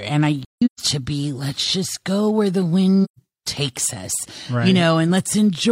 and I used to be. Let's just go where the wind takes us, right. you know, and let's enjoy